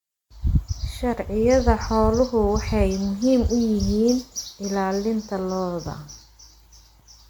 Sharciyada xooluhu waxay muhiim u yihiin ilaalinta lo'da.